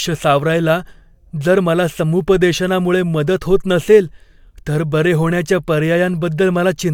सावरायला जर मला समुपदेशनामुळे मदत होत नसेल तर बरे होण्याच्या पर्यायांबद्दल मला